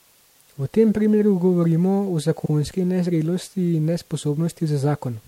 V tem primeru govorimo o zakonski nezrelosti in nesposobnosti za zakon.